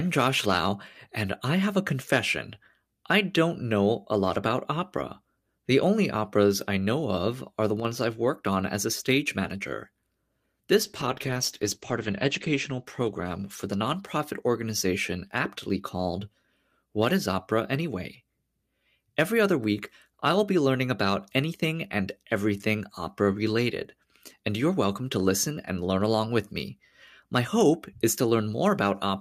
Josh Lau, and I have a confession. I don't know a lot about opera. The only operas I know of are the ones I've worked on as a stage manager. This podcast is part of an educational program for the nonprofit organization aptly called What is Opera Anyway? Every other week, I will be learning about anything and everything opera related, and you're welcome to listen and learn along with me. My hope is to learn more about